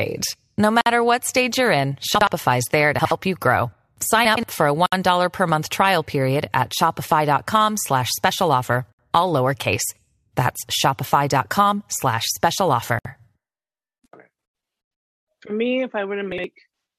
stage. No matter what stage you're in, Shopify's there to help you grow. Sign up for a $1 per month trial period at shopify.com slash special offer, all lowercase. That's shopify.com slash special offer. For me, if I were to make